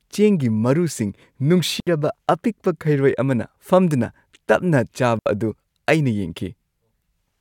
ꯆꯦꯡꯒꯤ ꯃꯔꯨꯁꯤꯡ ꯅꯨꯡꯁꯤꯔꯕ ꯑꯄꯤꯛꯄ ꯈꯩꯔꯣꯏ ꯑꯃꯅ ꯐꯝꯗꯨꯅ ꯇꯞꯅ ꯆꯥꯕ ꯑꯗꯨ ꯑꯩꯅ ꯌꯦꯡꯈꯤ꯫